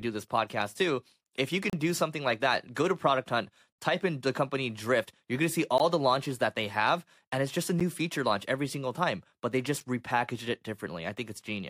do this podcast too. If you can do something like that, go to Product Hunt, type in the company Drift. You're going to see all the launches that they have, and it's just a new feature launch every single time, but they just repackaged it differently. I think it's genius.